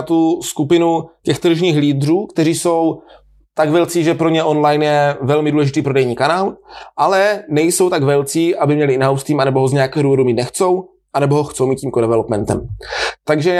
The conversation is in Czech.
tu skupinu těch tržních lídrů, kteří jsou tak velcí, že pro ně online je velmi důležitý prodejní kanál, ale nejsou tak velcí, aby měli in-house tým, anebo ho z nějakého důvodu mít nechcou, anebo ho chcou mít tím co-developmentem. Takže